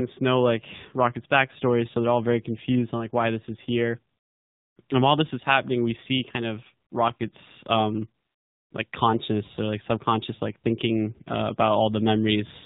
know like Rocket's backstory, so they're all very confused on like why this is here. And while this is happening, we see kind of Rocket's um like conscious or like subconscious like thinking uh, about all the memories